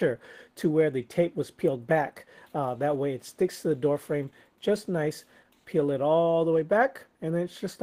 to where the tape was peeled back. Uh, that way it sticks to the door frame just nice. Peel it all the way back and then just